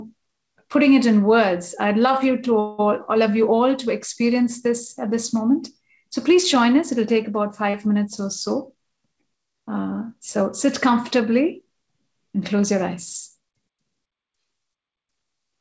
putting it in words, I'd love you to all, all of you all to experience this at this moment. So please join us. It'll take about five minutes or so. Uh, so sit comfortably and close your eyes.